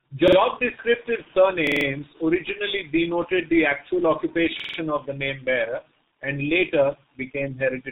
Job-descriptive surnames originally denoted the actual occupation of the namebearer, and later became hereditary.